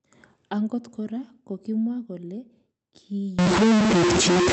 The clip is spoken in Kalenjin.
Angot kora kokimwaa kole kiiywei piik. chiik